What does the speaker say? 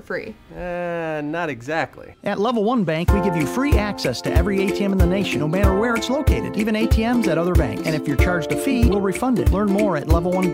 free. Uh, not exactly. At Level 1 Bank, we give you free access to every ATM in the nation, no matter where it's located, even ATMs at other banks. And if you're charged a fee, we'll refund it. Learn more at